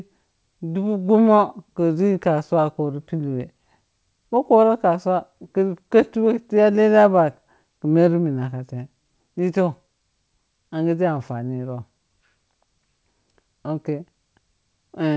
dube bhummo khe run kasawa hi pili we bho ku woro kasawa kiji khedtu we tiya beda bag kh meru mena ka tei ɗitong ange ghe anfami rom sk,